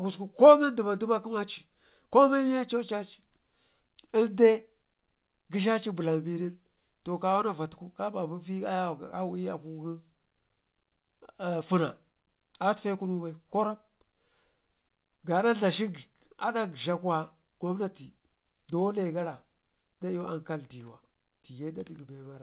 komun duba duba kəmaci komin ye cocaci, ln dai ghishaci blan be nen to kawana vatku kababu pii ayawak auu l'aku fina atfekunu bai korab ga ada da shik adak ɗla kuwa gwamnati dole gara dalwe ankal diwa, teye dakyi be miwara